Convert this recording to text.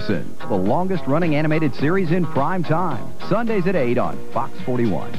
Simpsons, the longest running animated series in prime time. Sundays at 8 on Fox 41.